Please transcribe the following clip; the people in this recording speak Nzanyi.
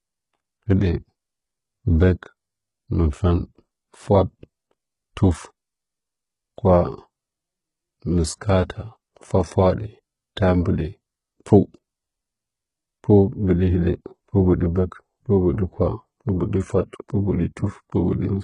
Hɨdə gbə nɨɨɗ fəng fwaɗ tuf kwah mɨskaata fwa-fwaɗə taa mbiɗə pu. Pumbidi hidə pumbidi gbək pu mbɨɗi kwah pumbɨdi fwaɗ pumbidi tuf pumbiɗi